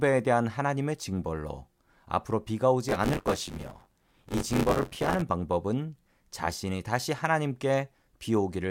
대한 하나님의 징벌로 앞으로 비가 오지 않을 것이며 이 징벌을 피하는 방법은 자신이 다시 하나님께 비 오기를